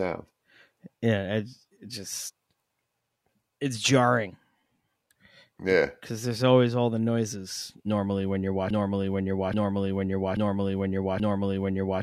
sound. Yeah, it just it's jarring. Yeah. Because there's always all the noises normally when you're watching